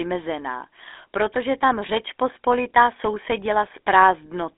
vymezená, protože tam řeč pospolitá sousedila s prázdnotou,